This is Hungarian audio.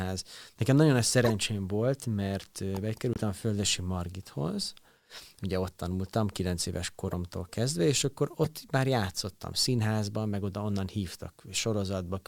Nekem nagyon nagy szerencsém volt, mert bekerültem a Földesi Margithoz, ugye ott tanultam, 9 éves koromtól kezdve, és akkor ott már játszottam színházban, meg oda onnan hívtak sorozatba,